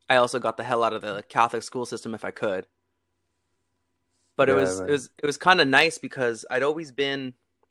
I also got the hell out of the Catholic school system if I could but it, yeah, it was it was it was kind of nice because I'd always been